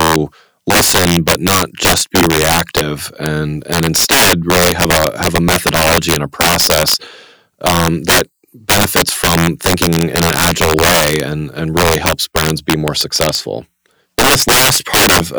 listen but not just be reactive and and instead really have a have a methodology and a process um, that benefits from thinking in an agile way and, and really helps brands be more successful. In this last part of,